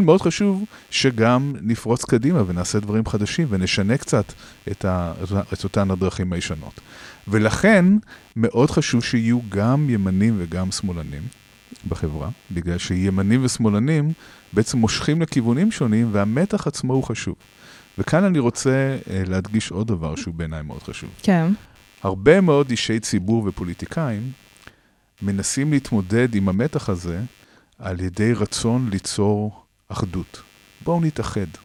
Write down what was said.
מאוד חשוב שגם נפרוץ קדימה ונעשה דברים חדשים ונשנה קצת את, ה, את אותן הדרכים הישנות. ולכן מאוד חשוב שיהיו גם ימנים וגם שמאלנים. בחברה, בגלל שימנים ושמאלנים בעצם מושכים לכיוונים שונים והמתח עצמו הוא חשוב. וכאן אני רוצה להדגיש עוד דבר שהוא בעיניי מאוד חשוב. כן. הרבה מאוד אישי ציבור ופוליטיקאים מנסים להתמודד עם המתח הזה על ידי רצון ליצור אחדות. בואו נתאחד,